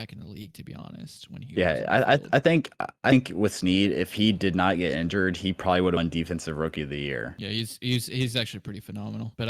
in the league to be honest when he yeah I, I, I think i think with sneed if he did not get injured he probably would have won defensive rookie of the year yeah he's he's he's actually pretty phenomenal but